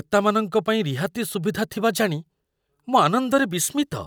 କ୍ରେତାମାନଙ୍କ ପାଇଁ ରିହାତି ସୁବିଧା ଥିବା ଜାଣି ମୁଁ ଆନନ୍ଦରେ ବିସ୍ମିତ।